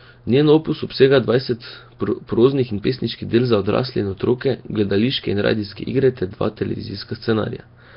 Njen opus obsega dvajset proznih in pesniških del za odrasle in otroke, gledališke in radijske igre ter dva televizijska scenarija.